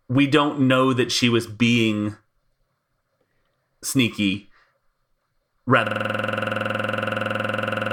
we don't know that she was being sneaky rather